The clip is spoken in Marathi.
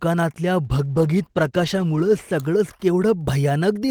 दुकानातल्या भगभगीत प्रकाशामुळं सगळंच केवढं भयानक